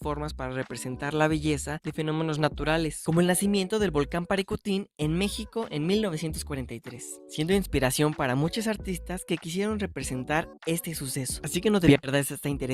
formas para representar la belleza de fenómenos naturales, como el nacimiento del volcán Paricutín en México en 1943, siendo inspiración para muchos artistas que quisieron representar este suceso. Así que no te pierdas esta